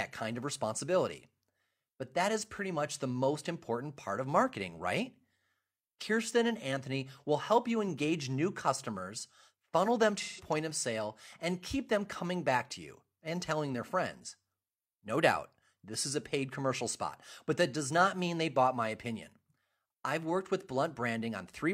that kind of responsibility. But that is pretty much the most important part of marketing, right? Kirsten and Anthony will help you engage new customers, funnel them to point of sale, and keep them coming back to you and telling their friends. No doubt, this is a paid commercial spot, but that does not mean they bought my opinion. I've worked with Blunt Branding on three